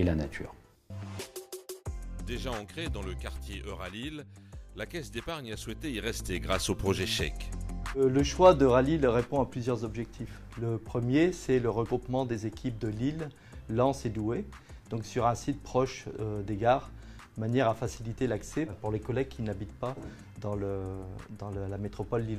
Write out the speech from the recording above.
Et la nature. Déjà ancrée dans le quartier Euralil, la Caisse d'épargne a souhaité y rester grâce au projet Chèque. Le choix de Ralil répond à plusieurs objectifs. Le premier, c'est le regroupement des équipes de Lille Lance et doué, donc sur un site proche euh, des gares, de manière à faciliter l'accès pour les collègues qui n'habitent pas dans, la métropole